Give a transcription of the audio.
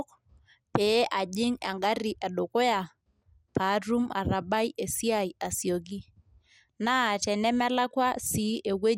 pee ajing engari edukuya patum atabai esiai asioki . naa tenemelakwa sii ewueji